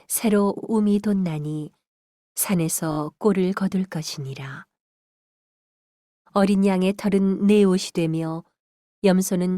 새로 움이 돋나니 산에서 꼴을 거둘 것이니라. 어린 양의 털은 내 네 옷이 되며 염소는